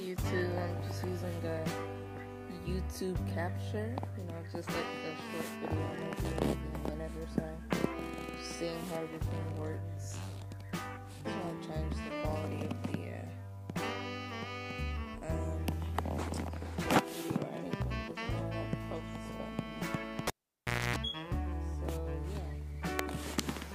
I'm just using a YouTube capture, you know, just like a short video. I don't whenever, so seeing how everything works.